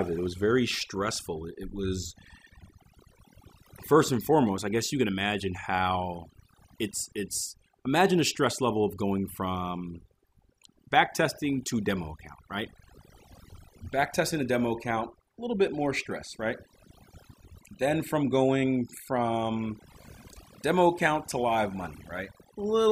of it. It was very stressful. It, it was first and foremost. I guess you can imagine how it's it's imagine the stress level of going from back testing to demo account, right? Back testing a demo account, a little bit more stress, right? Then from going from demo account to live money, right? a little